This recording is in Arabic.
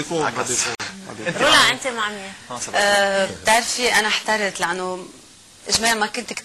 يكون بده يكون رولا انت مع مين؟ آه، أه، بتعرفي انا احترت لانه اجمال ما كنت